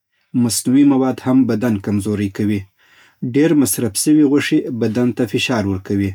مصنوعي مواد هم بدن کمزوروي. ډیر مصرف شوي غوښې بدن ته فشار ورکوي